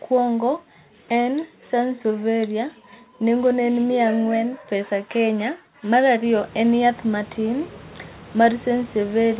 mokwongo en sansoveria, nengone en miya ang'wen pesa kenya, mar ariyo en yath matin mar sansoveria